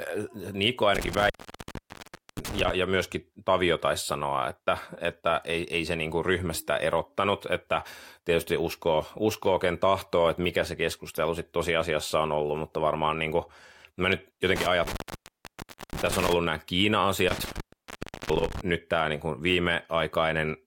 äh, Niikko ainakin ja myöskin Tavio taisi sanoa, että, että ei, ei se niin ryhmästä erottanut, että tietysti uskoo, uskoo ken tahtoo, että mikä se keskustelu sitten tosiasiassa on ollut, mutta varmaan niin kun, mä nyt jotenkin ollut nämä Kiina-asiat, nyt tämä niin kuin viimeaikainen